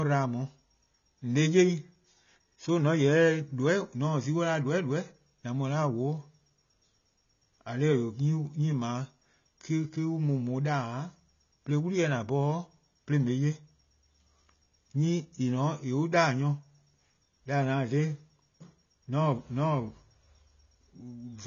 on, :on se-eh 'ye 'i. So an :yeh :se :doeh' :mor :on taa zi :mor on 'da :doeh' :doeh':an mu 'o goo', :eh :korn dhih-eh wee' 'nyne :daa me-: an mu :on 'da-dih' 'de 'wli-eh: :an 'bhorn-a :on 'ye-eh 'ye. 'Nyne :en :ne-a 'o :en on 'da-dih-a nyor, deh :a ne-a :dha :daa, :mor :on taa